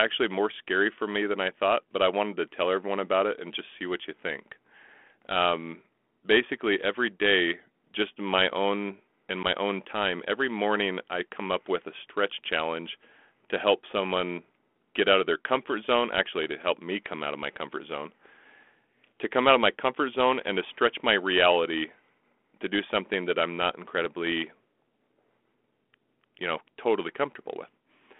actually more scary for me than I thought, but I wanted to tell everyone about it and just see what you think. Um, basically, every day, just my own in my own time, every morning I come up with a stretch challenge to help someone get out of their comfort zone. Actually, to help me come out of my comfort zone, to come out of my comfort zone and to stretch my reality to do something that I'm not incredibly you know, totally comfortable with.